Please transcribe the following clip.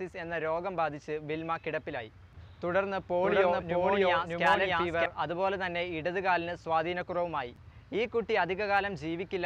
എന്ന രോഗം ബാധിച്ച് വിൽമ കിടപ്പിലായി തുടർന്ന് പോളിയോ ന്യൂമോണിയ സ്കാലറ്റ് ഫീവർ അതുപോലെ തന്നെ ഇടതുകാലിന് സ്വാധീനക്കുറവുമായി ഈ കുട്ടി അധികകാലം ജീവിക്കില്ല